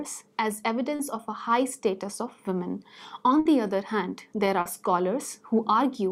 as evidence of a high status of women. On the other hand, there are scholars who argue